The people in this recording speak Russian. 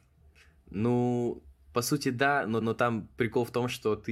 Ну, по сути, да, но там прикол в том, что ты